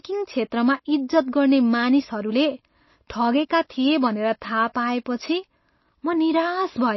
क्षेत्रमा इज्जत गर्ने मानिसहरूले ठगेका थिए भनेर थाह पाएपछि म निराश भएँ।